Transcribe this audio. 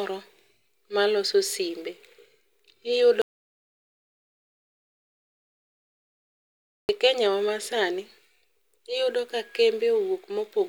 maloso simbe. Iyudo e kenya wa masani iyudo ka kembe owuok mopogore